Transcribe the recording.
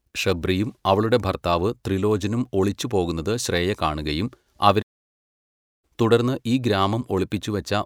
ഷബ്രിയും അവളുടെ ഭർത്താവ് ത്രിലോചനും ഒളിച്ച് പോകുന്നത് ശ്രേയ കാണുകയും അവരെ തുടർന്ന് ഈ ഗ്രാമം ഒളിപ്പിച്ചുവച്ച